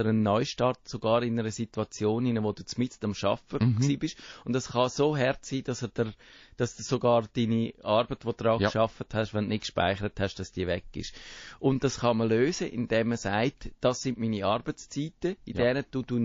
er einen Neustart sogar in einer Situation, in der du mitten am Arbeiten mhm. bist. Und es kann so hart sein, dass er der, dass du sogar deine Arbeit, die du daran ja. geschafft hast, wenn du nicht gespeichert hast, dass die weg ist. Und das kann man lösen, indem man sagt, das sind meine Arbeitszeiten, in ja. denen du, du